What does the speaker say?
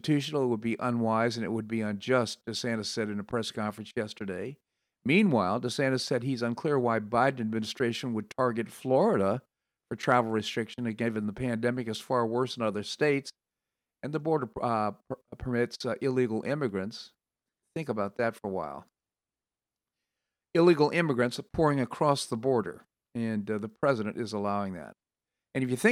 it would be unwise, and it would be unjust, DeSantis said in a press conference yesterday. Meanwhile, DeSantis said he's unclear why Biden administration would target Florida for travel restriction, given the pandemic is far worse in other states and the border uh, permits uh, illegal immigrants. Think about that for a while. Illegal immigrants are pouring across the border, and uh, the president is allowing that. And if you think